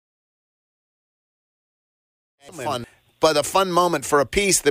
it's those things converging. A, it's just a moment, but a fun moment for a piece that